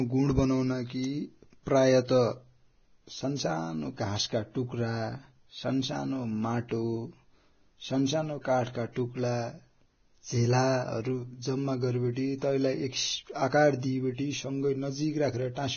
गुड बनौनाकि प्राय त सन साना घास का टुक्रा, सन साना माटो, सन साना काठ का टुक्रा, झेडाहरु जम्मा गर्बटी तैल​ऐ एक आकार दिएबटी सबै नजिक राख्बटी